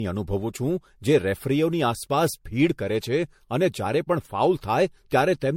અનુભવું છું, જે રેફરીઓની આસપાસ ભીડ કરે છે અને જ્યારે પણ ફાઉલ થાય ત્યારે તેમને